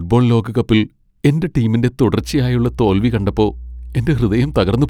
football ലോകകപ്പിൽ എന്റെ ടീമിന്റെ തുടർച്ചയായുള്ള തോൽവി കണ്ടപ്പോ എന്റെ ഹൃദയം തകർന്നുപോയി